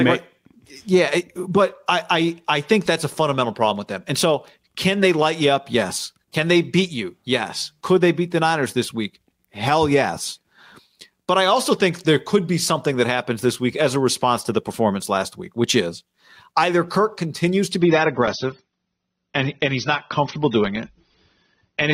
teammate. like yeah, but I, I I think that's a fundamental problem with them. And so, can they light you up? Yes. Can they beat you? Yes. Could they beat the Niners this week? Hell yes. But I also think there could be something that happens this week as a response to the performance last week, which is either Kirk continues to be that aggressive and and he's not comfortable doing it and